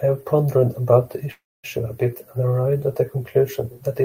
I have pondered about the issue a bit and arrived at the conclusion that